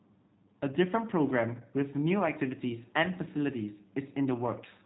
a different programme with new activities and facilities is in the works